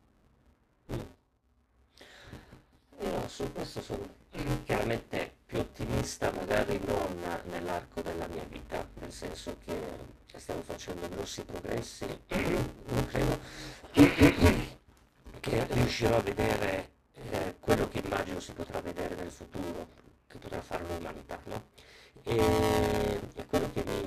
mm. mm. Io su questo sono chiaramente più ottimista, magari non nell'arco della mia vita, nel senso che stiamo facendo grossi progressi. Non credo che riuscirò a vedere eh, quello che immagino si potrà vedere nel futuro, che potrà fare l'umanità, no? E, e quello che mi,